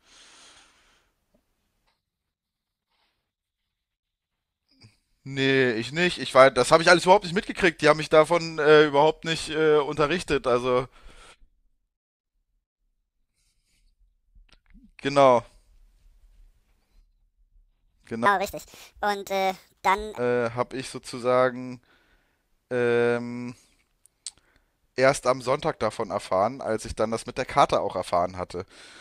Nee, ich nicht. Ich war, das habe ich alles überhaupt nicht mitgekriegt. Die haben mich davon äh, überhaupt nicht äh, unterrichtet. Also genau, genau, richtig. Und äh, dann äh, habe ich sozusagen ähm, erst am Sonntag davon erfahren, als ich dann das mit der Karte auch erfahren hatte.